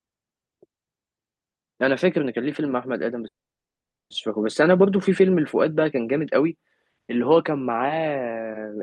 انا فاكر ان كان ليه فيلم مع احمد ادم بس مش فاكره بس انا برضو في فيلم لفؤاد بقى كان جامد قوي اللي هو كان معاه